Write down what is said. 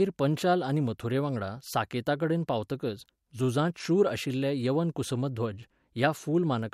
पंचाल आनी मथुरेवांगडा साकेताकडेन पावतकच, झुजांत शूर आशिल्ले यवन कुसुमध्वज ह्या फुल मानकाच्या